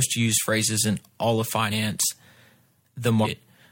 used phrases in all of finance the market.